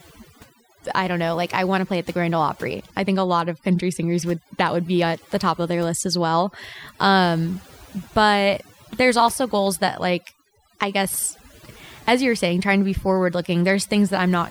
I don't know, like I want to play at the Grand Ole Opry. I think a lot of country singers would that would be at the top of their list as well. Um, but there's also goals that like I guess as you're saying, trying to be forward looking, there's things that I'm not